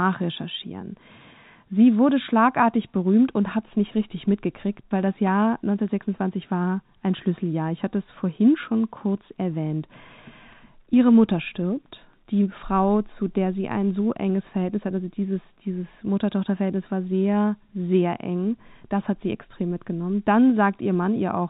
nachrecherchieren. Sie wurde schlagartig berühmt und hat's nicht richtig mitgekriegt, weil das Jahr 1926 war ein Schlüsseljahr. Ich hatte es vorhin schon kurz erwähnt. Ihre Mutter stirbt die Frau, zu der sie ein so enges Verhältnis hat, also dieses, dieses Mutter-Tochter-Verhältnis war sehr, sehr eng. Das hat sie extrem mitgenommen. Dann sagt ihr Mann ihr auch